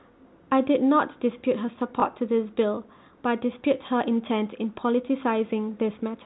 I did not dispute her support to this bill but dispute her intent in politicising this matter